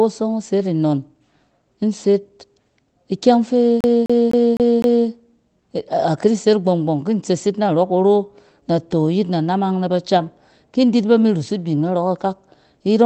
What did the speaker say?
wosong in se yit nnon, in set, ikyɛng fe-aki di se gbong-gbong kin tses yit narↄ kuro nato iyit na naming na ba cam. Kin di yit bamirus ibing narↄ kakak, iyit